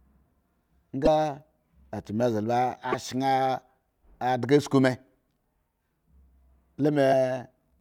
nga a chiheazba lo a shanadga sku me, la me